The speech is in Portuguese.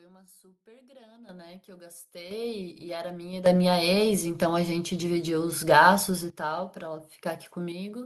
uma super grana, né, que eu gastei e era minha e da minha ex, então a gente dividiu os gastos e tal pra ela ficar aqui comigo.